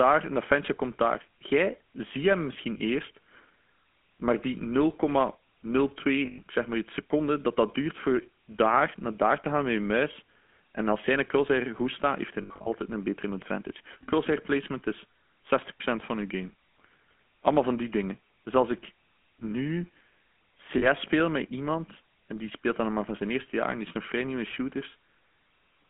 daar en dat ventje komt daar. Jij ziet hem misschien eerst, maar die 0,02, zeg maar iets seconden, dat dat duurt voor daar naar daar te gaan met je muis. En als zijn krulzeg goed staat, heeft hij nog altijd een betere advantage. Crosshair placement is 60% van uw game. Allemaal van die dingen. Dus als ik nu CS speel met iemand, en die speelt dan maar van zijn eerste jaar, en die is nog vrij nieuwe shooters,